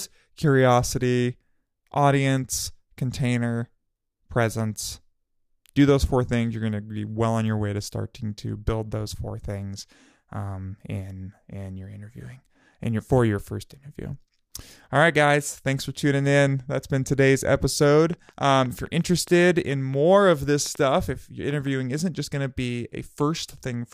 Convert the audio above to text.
curiosity, audience, container, presence. Do those four things. You're going to be well on your way to starting to build those four things um, in in your interviewing and your for your first interview. All right, guys, thanks for tuning in. That's been today's episode. Um, if you're interested in more of this stuff, if interviewing isn't just going to be a first thing for